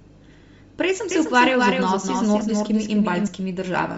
Prej sem se ukvarjal z odnosi z nordijskimi in baltskimi državami.